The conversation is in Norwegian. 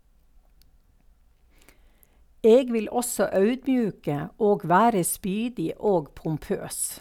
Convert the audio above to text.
Eg vil også audmjuke og vere spydig og pompøs.